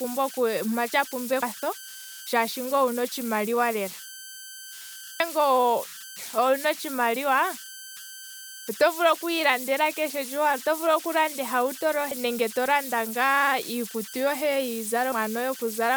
mpa tsha pumbwa ekwatho, shaashi ngweye owuna otshimaliwa lela, ngeenge owuna otshimaliwa oto vulu okulanda ngashi waala, oto vulu okulanda ehauto lohe nenge to landa ngaa iikutu yohe. iizalomwa yohe yoku zala